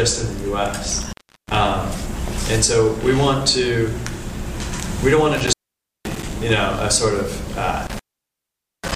just in the U.S. Um, and so we want to we don't want you know, a sort of uh,